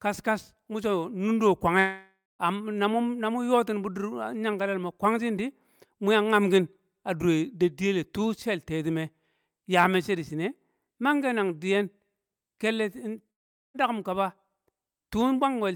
kash kash muso nnunde kwangye namun namun yotin bu nyanka le̱lmo kwangshindi mu yang nyamkin a dure dediyele̱ tuu shell tetime ya mecce dishi̱n ne. mangke̱ nang diyen, kelle daku̱m kaba, tuu nbwang we̱l